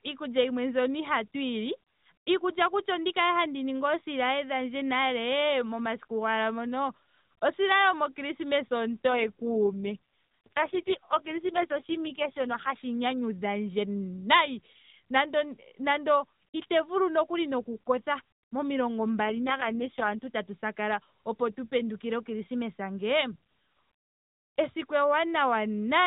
iikulya yimwe mbyoka ihatu yili. iikulya nando ondi kale handi ningi oosilaye dhandje nale momasiku gowala ngoka. osilaye yomo krismesa ontoye kuume. Tashiti o krismesa oshinima shoka hashi nyanyudhandje nayi. Nando nando ite vulu nokuli noku kotha momilongo mbali nagane. sho aantu tatu sakala opo tu pendukile o krismesa ngee. Esiku eewanawa nayi.